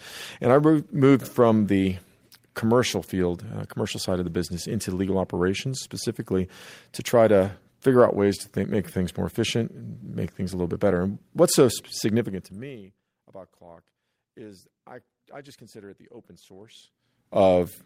And I moved from the commercial field, uh, commercial side of the business, into legal operations specifically to try to figure out ways to make things more efficient, make things a little bit better. And what's so significant to me about CLOC is I, I just consider it the open source of